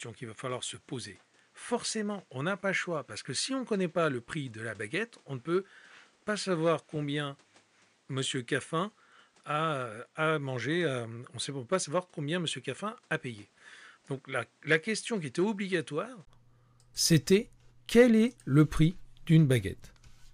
qu'il va falloir se poser. Forcément, on n'a pas le choix, parce que si on ne connaît pas le prix de la baguette, on ne peut pas savoir combien Monsieur Caffin a, a mangé, euh, on ne sait pas savoir combien Monsieur Caffin a payé. Donc la, la question qui était obligatoire, c'était quel est le prix d'une baguette.